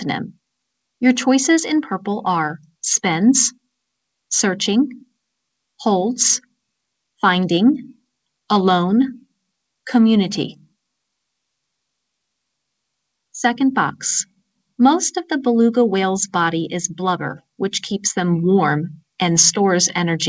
antonym. Your choices in purple are spends, searching, holds, finding, alone, community. Second box. Most of the beluga whale's body is blubber, which keeps them warm and stores energy.